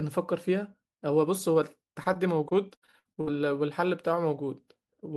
نفكر فيها هو بص هو التحدي موجود وال... والحل بتاعه موجود